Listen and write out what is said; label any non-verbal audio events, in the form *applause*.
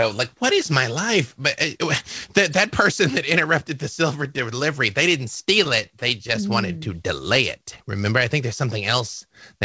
Like, what is my life? But uh, *laughs* that that person that interrupted the silver delivery, they didn't steal it. They just mm. wanted to mm. delay it. Remember, I think there's something else